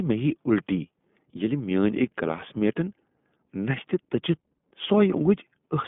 مےٚ یی اُلٹی ییلِہ میٲنۍ أکۍ کلاس میٹن نستِہ تٔچِتھ سۄے اۄنگٕج